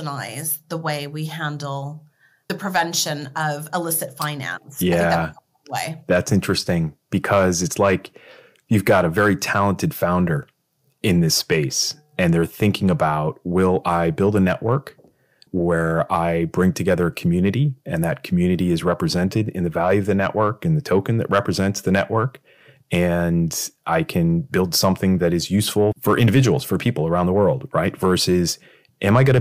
the way we handle the prevention of illicit finance. Yeah. That's, that's interesting because it's like you've got a very talented founder in this space and they're thinking about will I build a network where I bring together a community and that community is represented in the value of the network and the token that represents the network and I can build something that is useful for individuals, for people around the world, right? Versus, am I going to